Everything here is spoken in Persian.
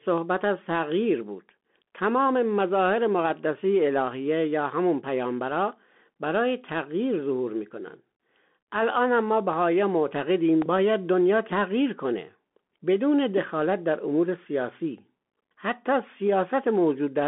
صحبت از تغییر بود تمام مظاهر مقدسی الهیه یا همون پیامبرا برای تغییر ظهور میکنن الان ما بهایا معتقدیم باید دنیا تغییر کنه بدون دخالت در امور سیاسی حتی سیاست موجود در